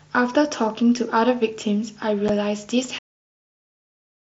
after talking to other victims I realised this